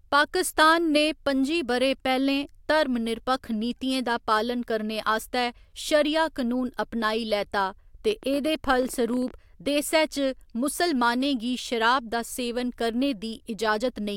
पाकिस्तान ने पं'जी ब'रे पैह्‌लें धर्मनिरपक्ख नीतियें दा पालन करने आस्तै शरिया कनून अपनाई लैता ते एह्‌‌‌दे फलसरूप देसै च मुसलमानें गी शराब दा सेवन करने दी इजाजत